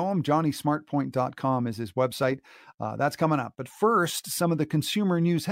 him. JohnnySmartPoint.com is his website. Uh, that's coming up. But first, some of the consumer news